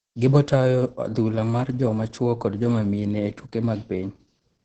gi botayo adhula mar joma chuo kod jomamine e tuke mag piny